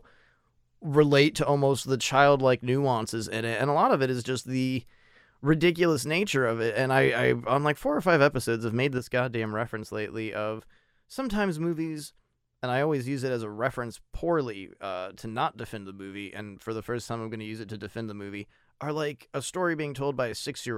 relate to almost the childlike nuances in it. And a lot of it is just the ridiculous nature of it. And I, I on like four or five episodes have made this goddamn reference lately of sometimes movies and I always use it as a reference poorly uh, to not defend the movie. And for the first time, I'm going to use it to defend the movie. Are like a story being told by a six year